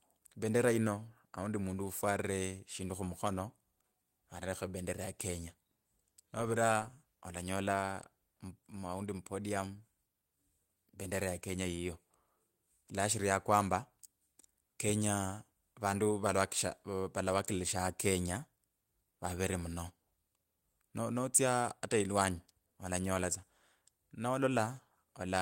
bendera yino aundi mundu ufwarire shindu khumukono ererekho bendera ya kenya, novira olanyola mu aundi mupodium bendera ya kenya yiyo ilaashiria kwamba kenya vandu valawakisha valawakilishanga kenya vavere muno no. Natsya ata iliwanyi olanyola tsa. Nolala